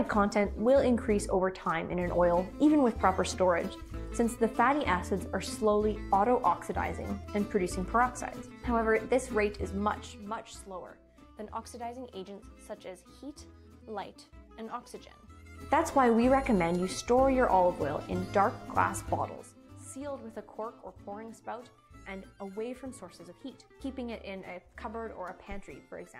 content will increase over time in an oil, even with proper storage, since the fatty acids are slowly auto-oxidizing and producing peroxides. However, this rate is much, much slower than oxidizing agents such as heat, light, and oxygen. That's why we recommend you store your olive oil in dark glass bottles, sealed with a cork or pouring spout, and away from sources of heat. Keeping it in a cupboard or a pantry, for